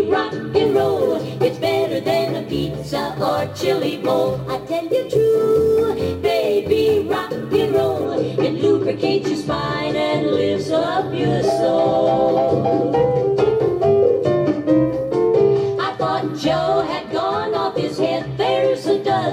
rock and roll. It's better than a pizza or chili bowl. I tell you true. help you I thought Joe had gone off his head. There's a